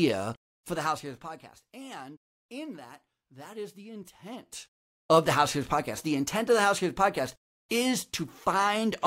idea for the Housekeepers podcast. And in that, that is the intent of the Housekeepers podcast. The intent of the Housekeepers podcast is to find,